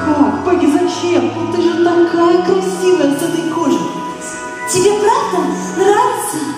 Как? Паги, зачем? Ты же такая красивая с этой